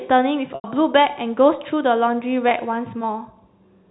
returning with blue bag and goes through the laundry rack once more